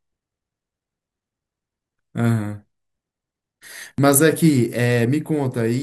Aham. Mas aqui, é, me conta aí